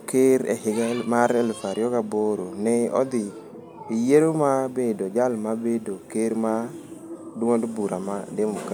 ker E higa mar 2008, ne odhi e yiero mar bedo jal mar bedo ker mar duond bura mar Democratic.